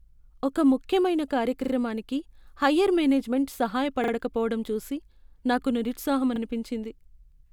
ఒక ముఖ్యమైన కార్యక్రమానికి హయ్యర్ మేనేజ్మెంట్ సహాయ పడకపోవడం చూసి నాకు నిరుత్సాహమనిపించింది.